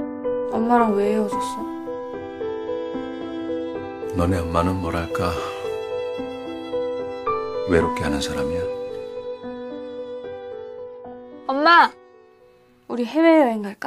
엄마랑 왜 헤어졌어? 너네 엄마는 뭐랄까 외롭게 하는 사람이야. 엄마! 우리 해외여행 갈까?